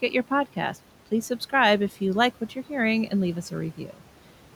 get your podcast. Please subscribe if you like what you're hearing and leave us a review.